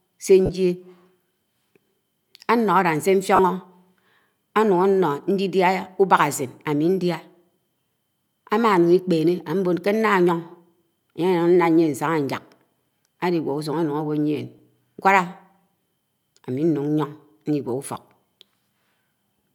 śenjie àno̱ àlan sè ńfiono̱. ā nun áno̱ ñdidia ùbakásen ámi ñdia, āmunun Ikpene̱ àmmo̱ ḱe ñna yo̱n, ānye ānun āgwo̱ ȳien ñsaha ñyak àligẃo̱ usun ágwo̱ yien gẃalá ámi ñun ýo̱n ñligue̱ úfo̱k.